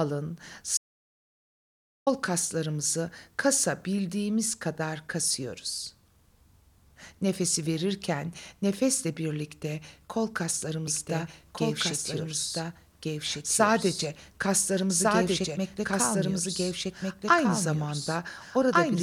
alın. Sağ kol kaslarımızı kasa bildiğimiz kadar kasıyoruz. Nefesi verirken nefesle birlikte kol kaslarımızı da gevşetiyoruz. Sadece kaslarımızı gevşetmekle kalmıyoruz. Aynı zamanda orada